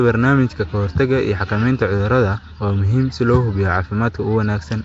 barnaamijyada ka hortagga iyo xakamaynta cudurrada waa muhiim si loo hubiyo caafimaadka ugu wanaagsan